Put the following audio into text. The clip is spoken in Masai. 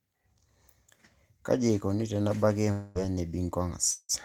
Kaji eikoni tenebaki emoyian e Binswanger's?